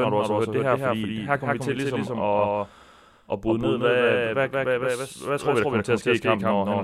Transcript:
når du også har hørt det her, fordi her kommer vi til ligesom at at bryde ned, hvad, hvad, hvad, hvad, hvad, hvad tror vi, der kommer til at ske i kampen, når